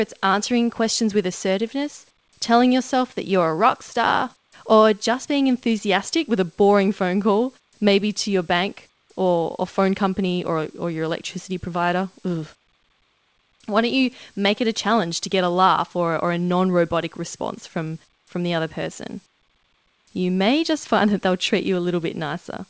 it's answering questions with assertiveness, telling yourself that you're a rock star, or just being enthusiastic with a boring phone call, maybe to your bank or, phone company or, or your electricity provider. Ugh. Why don't you make it a challenge to get a laugh or, or a non robotic response from, from the other person? you may just find that they'll treat you a little bit nicer.